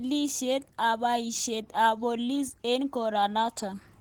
chikilisyet abisaiyek ab bolis eng korenoto